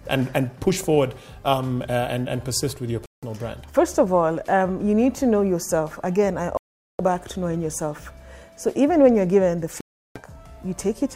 And, and push forward um, uh, and, and persist with your personal brand? First of all, um, you need to know yourself. Again, I back to knowing yourself. So even when you're given the feedback, you take it